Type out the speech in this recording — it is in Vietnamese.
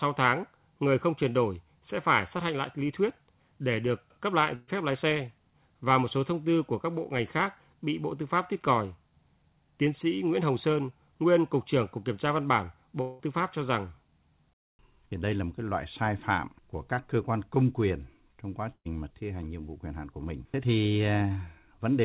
6 tháng người không chuyển đổi sẽ phải sát hạch lại lý thuyết để được cấp lại giấy phép lái xe và một số thông tư của các bộ ngành khác bị Bộ Tư pháp tiết còi. Tiến sĩ Nguyễn Hồng Sơn, nguyên cục trưởng cục kiểm tra văn bản Bộ Tư pháp cho rằng thì đây là một cái loại sai phạm của các cơ quan công quyền trong quá trình mà thi hành nhiệm vụ quyền hạn của mình. Thế thì à, vấn đề